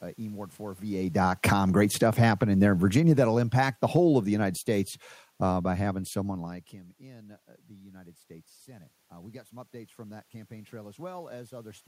uh, emord4va.com. Great stuff happening there in Virginia that'll impact the whole of the United States uh, by having someone like him in uh, the United States Senate. Uh, we've got some updates from that campaign trail as well as other